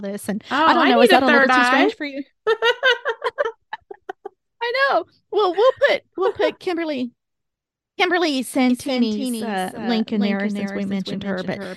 this. And oh, I don't know, I is that a little eye. too strange for you? I know. Well, we'll put we'll put Kimberly Kimberly Santini's uh, link in there since we mentioned her, but